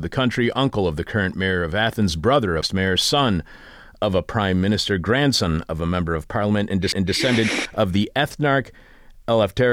the country, uncle of the current mayor of Athens, brother of past mayor, son of a prime minister, grandson of a member of parliament, and descendant of the ethnarch Eleftherios